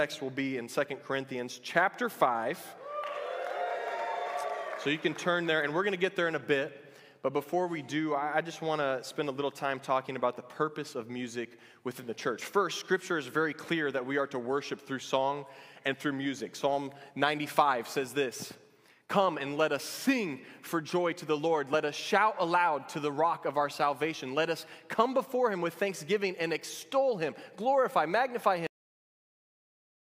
text will be in 2 Corinthians chapter 5. So you can turn there and we're going to get there in a bit. But before we do, I just want to spend a little time talking about the purpose of music within the church. First, scripture is very clear that we are to worship through song and through music. Psalm 95 says this Come and let us sing for joy to the Lord. Let us shout aloud to the rock of our salvation. Let us come before him with thanksgiving and extol him, glorify, magnify him